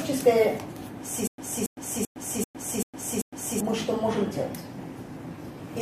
классическая система мы что можем делать. И